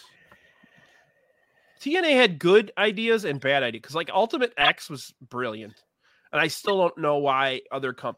TNA had good ideas and bad ideas because like Ultimate X was brilliant, and I still don't know why other